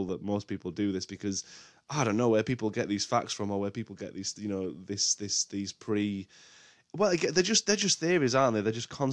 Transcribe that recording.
that most people do this because I don't know where people get these facts from or where people get these, you know, this this these pre well, they're just they're just theories, aren't they? They're just constant